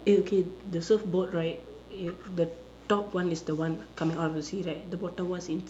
eh okay the surfboard right eh the top one is the one coming out of the sea right the bottom one is